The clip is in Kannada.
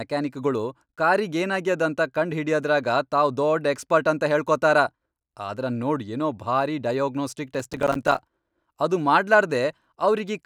ಮೆಕ್ಯಾನಿಕಗೊಳು ಕಾರಿಗೇನಾಗ್ಯಾದಂತ ಕಂಡ್ ಹಿಡಿಯದರಾಗ ತಾವ್ ದೊಡ್ ಎಕ್ಸ್ಪರ್ಟ್ ಅಂತ ಹೇಳ್ಕೊತಾರ, ಆದ್ರ ನೋಡ್ ಏನೋ ಭಾರಿ ,ಡಯಾಗ್ನೋಸ್ಟಿಕ್ ಟೆಸ್ಟ್, ಗೊಳಂತ, ಅದು ಮಾಡ್ಲಾರ್ದೇ ಅವ್ರಿಗಿ